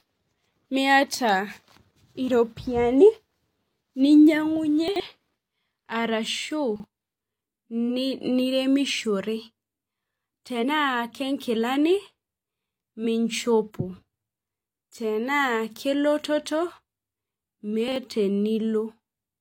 miata iropiyiani ninyiang'unyie arashu niremishore tenaa kenkilani mishopo tenaa kelototo meeta enilo.